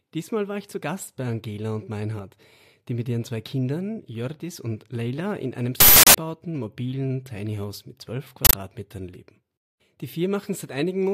Diesmal war ich zu Gast bei Angela und Meinhard, die mit ihren zwei Kindern, Jördis und Leila, in einem selbstgebauten, mobilen Tiny House mit zwölf Quadratmetern leben. Die vier machen seit einigen